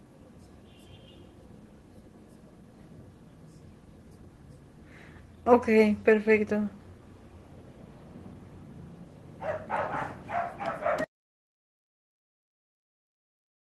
Ok, perfecto.